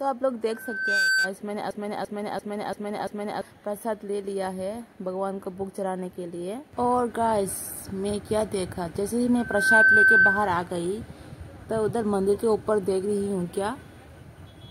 तो आप लोग देख सकते हो गाइस मैंने प्रसाद ले लिया है भगवान को भूख चढ़ाने के लिए और गाइस मैं क्या देखा जैसे ही मैं प्रसाद लेके बाहर आ गई तो उधर मंदिर के ऊपर देख रही हूँ क्या